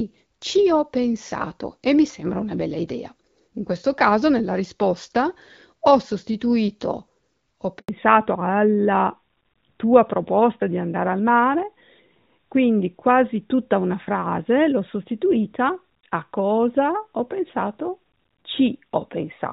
ci ho pensato e mi sembra una bella idea. In questo caso, nella risposta, ho sostituito ho pensato alla tua proposta di andare al mare, quindi quasi tutta una frase l'ho sostituita a cosa ho pensato, ci ho pensato,